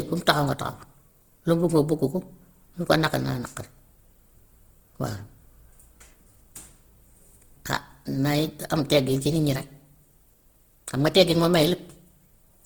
fu mu taxaw nga taxaw fa, loo buggoo buggu ko, lu ko naqari na la naqari waa. ah na it am teggin ci nit ñi rek, xam nga teggin mooy maye lépp,